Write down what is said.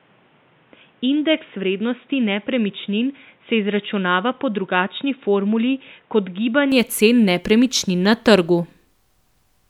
Indeks vrednosti nepremičnin se izračunava po drugačni formuli kot gibanje cen nepremičnin na trgu.